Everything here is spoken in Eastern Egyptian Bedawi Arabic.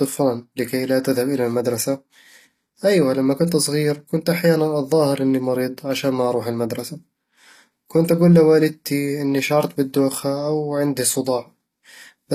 طفلًا لكي لا تذهب إلى المدرسة؟ ايوه، لما كنت صغير، كنت أحيانًا أتظاهر إني مريض عشان ما أروح المدرسة كنت أقول لوالدتي إني شعرت بالدوخة أو عندي صداع